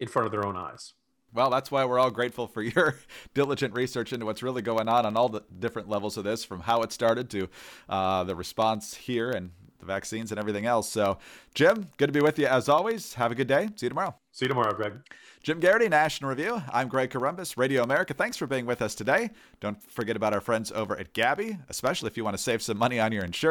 in front of their own eyes. Well, that's why we're all grateful for your diligent research into what's really going on on all the different levels of this, from how it started to uh, the response here and the vaccines and everything else. So, Jim, good to be with you as always. Have a good day. See you tomorrow. See you tomorrow, Greg. Jim Geraghty, National Review. I'm Greg Corombos, Radio America. Thanks for being with us today. Don't forget about our friends over at Gabi, especially if you want to save some money on your insurance,